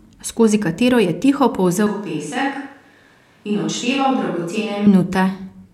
skozi katero je tiho polzel pesek in odšteval dragocene minute.